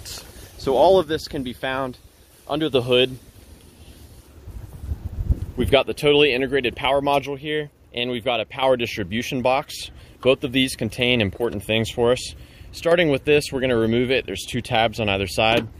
lights. So all of this can be found under the hood. We've got the totally integrated power module here, and we've got a power distribution box. Both of these contain important things for us. Starting with this, we're gonna remove it. There's two tabs on either side.